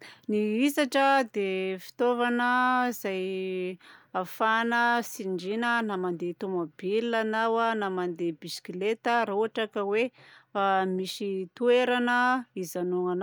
Ny hisatra dia fitaovana izay ahafahana tsindrina na mandeha tomobile anao na mandeha bisikileta raha ohatra ka hoe misy toerana hijanonanao